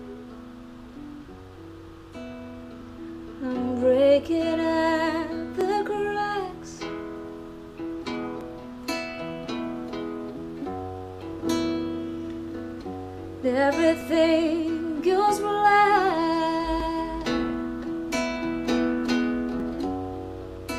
everything goes wrong.